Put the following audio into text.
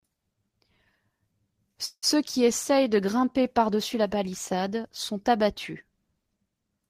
Ceux qui essayent de grimper par-dessus la palissade sont abattus.